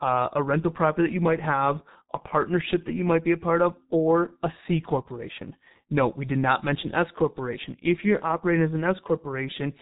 uh, a rental property that you might have, a partnership that you might be a part of, or a C corporation. No, we did not mention S corporation. If you're operating as an S corporation,